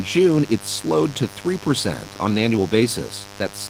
June, it slowed to 3% on an annual basis. That's